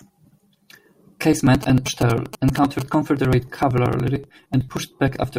Casement and Sterhl encountered Confederate cavalry and pushed it back after